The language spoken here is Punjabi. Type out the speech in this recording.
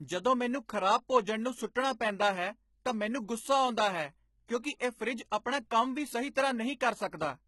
ਜਦੋਂ ਮੈਨੂੰ ਖਰਾਬ ਭੋਜਨ ਨੂੰ ਸੁੱਟਣਾ ਪੈਂਦਾ ਹੈ ਤਾਂ ਮੈਨੂੰ ਗੁੱਸਾ ਆਉਂਦਾ ਹੈ ਕਿਉਂਕਿ ਇਹ ਫਰਿੱਜ ਆਪਣਾ ਕੰਮ ਵੀ ਸਹੀ ਤਰ੍ਹਾਂ ਨਹੀਂ ਕਰ ਸਕਦਾ!